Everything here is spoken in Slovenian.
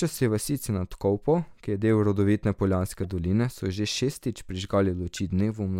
vasici nad Kolpo, ki je del rodovitne Poljanske doline, so že šestič prižgali luči dnevu